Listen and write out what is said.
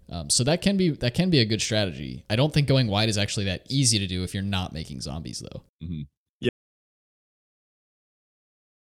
Um, so that can be that can be a good strategy. I don't think going wide is actually that easy to do if you're not making zombies though. Mm-hmm. Yeah, general